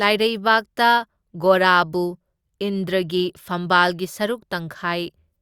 ꯂꯥꯏꯔꯩꯕꯥꯛꯇ ꯒꯣꯔꯥꯕꯨ ꯏꯟꯗ꯭ꯔꯒꯤ ꯐꯝꯕꯥꯜꯒꯤ ꯁꯔꯨꯛ ꯇꯪꯈꯥꯏ